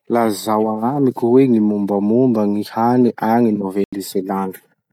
Lazao agnamiko hoe gny mombamomba gny hany agny Nouvelle-Zélande?